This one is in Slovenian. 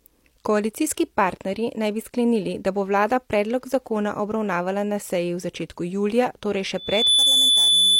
Koalicijski partnerji naj bi sklenili, da bo vlada predlog zakona obravnavala na seji v začetku julija, torej še pred parlamentarnimi